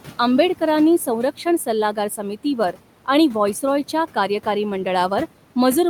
आंबेडकरांनी संरक्षण सल्लागार समितीवर आणि व्हाईसराॅयच्या कार्यकारी मंडळावर